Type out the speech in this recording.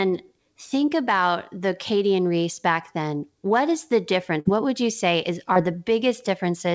and think about the Katie and Reese back then. What is the difference? What would you say is are the biggest differences